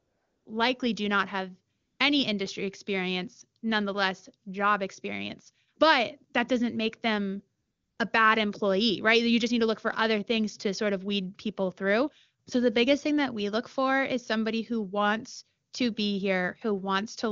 likely do not have any industry experience, nonetheless, job experience. But that doesn't make them a bad employee, right? You just need to look for other things to sort of weed people through. So, the biggest thing that we look for is somebody who wants to be here, who wants to